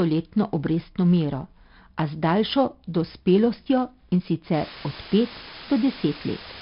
letno obrestno mero, a z daljšo dospelostjo, in sicer od pet do deset let.